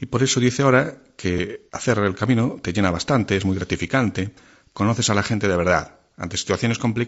Y por eso dice ahora que hacer el camino te llena bastante, es muy gratificante, conoces a la gente de verdad, ante situaciones